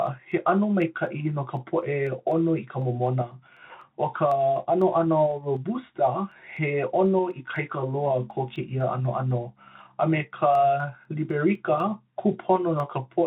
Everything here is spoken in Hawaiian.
he ʻono maikaʻi no ka poʻe ʻono i ka momona. ʻO ka ʻanoʻano robusta, he ʻono ikaika loa ko kēia ʻanoʻano. A me ka liberika, kūpono no ka poʻe